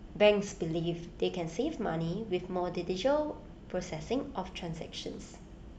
banks believe they can save money with more digital processing of transactions